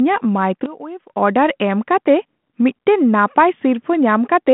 ᱤᱧᱟᱹᱜ microwave order ᱮᱢ ᱠᱟᱛᱮ ᱢᱤᱫᱴᱟᱝ ᱱᱟᱯᱟᱭ ᱥᱤᱨᱯᱟᱹ ᱧᱟᱢ ᱠᱟᱛᱮ